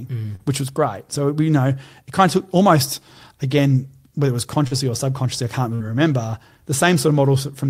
mm. which was great. So, you know, it kind of took almost, again, whether it was consciously or subconsciously, I can't really remember, the same sort of model from